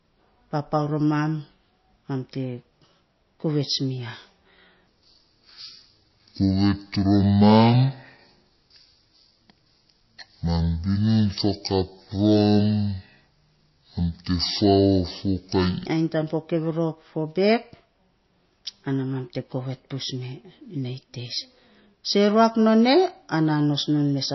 papau romam, mam te govets mi ya. Govets romam mam binun fakap rom mam te fau fo kainy ainy tan fo koverok, fo bek ana mam te govet bus me nei teis. See ruak non e, ananos non mes